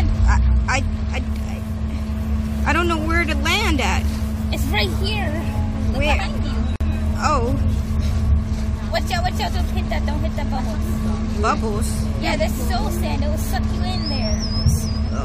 I, I, I, I don't know where to land at. It's right here. Look where? behind you. Oh. Watch out, watch out. Don't hit that. Don't hit the bubbles. Bubbles? Yeah, that's soul sand. It will suck you in there. Oh.